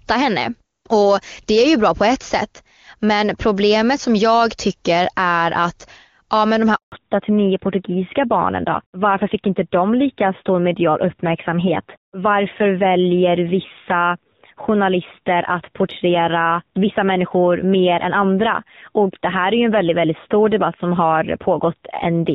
henne. Och det är ju bra på ett sätt men problemet som jag tycker är att ja men de här 8 till 9 portugisiska barnen då, varför fick inte de lika stor medial uppmärksamhet? Varför väljer vissa journalister att porträttera vissa människor mer än andra? Och det här är ju en väldigt, väldigt stor debatt som har pågått en